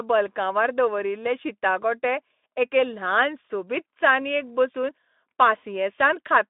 बलकांवार दवरिल्ले शीता गोटे एके ल्हान सोबीत चानयेक बसून पासियेंसान खातना